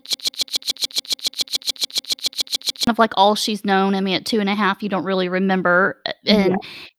of like all she's known. I mean, at two and a half, you don't really remember, uh, and